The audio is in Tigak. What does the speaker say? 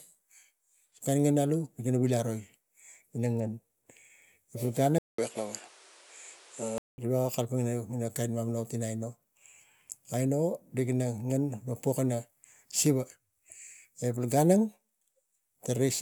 tang kain ngen alu ina vil aroi, e ngen gan ang gavek lava riga veko kalapang ina kain mamana ot aino aino rig ina ngen pok ina siva, e pal gan ang tang reis